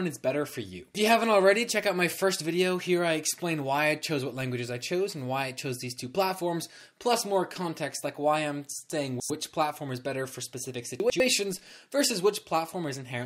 is better for you. If you haven't already, check out my first video. Here I explain why I chose what languages I chose and why I chose these two platforms, plus more context like why I'm saying which platform is better for specific situations versus which platform is inherently